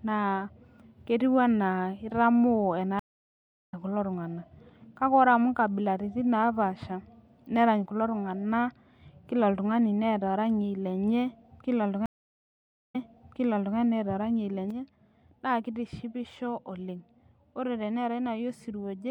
anaa iatamoo ena ekulo tunganak. kake ore amu nkabilaritin napaasha. nerany kulo tunganak. kila oltungani neeta oranyei lenye. naa kitishipisho oleng. ore teneetae naaji osirua oje.